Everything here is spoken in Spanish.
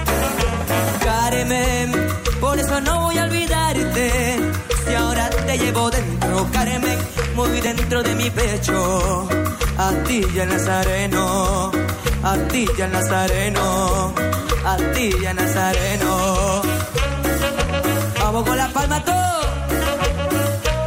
Carmen, por eso no voy a olvidarte. Si ahora te llevo dentro, Carmen, muy dentro de mi pecho. A ti ya Nazareno, a ti ya Nazareno, a ti ya Nazareno. Vamos con la palma todos.